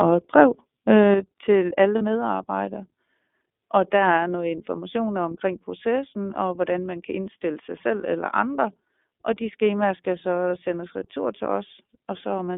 og et brev øh, til alle medarbejdere. Og der er noget information omkring processen og hvordan man kan indstille sig selv eller andre. Og de skemaer skal så sendes retur til os, og så er man